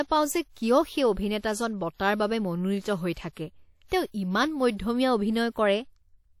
নাপাওঁ যে কিয় সেই অভিনেতাজন বঁটাৰ বাবে মনোনীত হৈ থাকে। তেওঁ ইমান মধ্যমীয়া অভিনয় কৰে।